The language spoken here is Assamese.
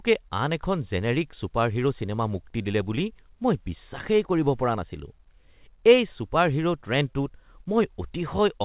আন এখন জেনেৰিক ছুপাৰহিৰো চিনেমা মুক্তি দিলে বুলি মই বিশ্বাসেই কৰিব পৰা নাছিলো। এই ছুপাৰহিৰো ট্ৰেণ্ডটোত মই অতিশয়